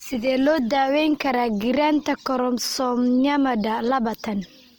Sidee loo daweyn karaa giraanta koromosoomyada labatan?